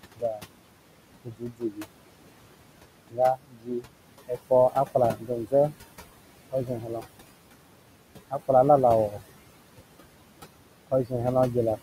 be zazu bmi ga gi kpo yakpla zeazen azshgi he lo akpla la mo ozhri he ga la